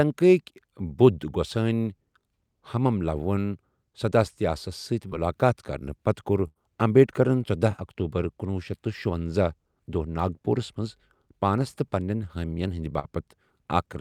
لنکا ہکۍ بُدھ گۄسٲنۍ ہممالوا سدھاتیساہَس سۭتۍ ملاقات کرنہٕ پتہٕ کوٚر امبیڈکرَن ژٔداہ اکتوبر کنۄہ شیتھ شُونزاہ دۄہ ناگپوٗرَس منٛز پانَس تہٕ پنٕنین حامیَن ہندِ باپت اکہ